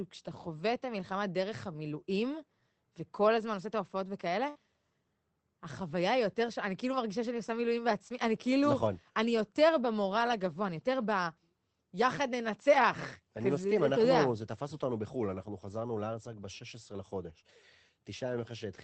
כשאתה חווה את המלחמה דרך המילואים, וכל הזמן עושה את ההופעות וכאלה, החוויה היא יותר, אני כאילו מרגישה שאני עושה מילואים בעצמי, אני כאילו, נכון. אני יותר במורל הגבוה, אני יותר ב... יחד ננצח. אני מסכים, אנחנו, זה תפס אותנו בחו"ל, אנחנו חזרנו לארץ רק ב-16 לחודש. תשעה ימים אחרי שהתחיל,